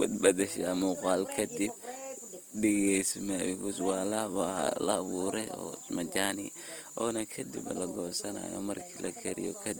iskubadashan muqalkan kadib degeyso marka wa la abuurtay majaani oo kadib la goysanayo marki lakariyoh, eyo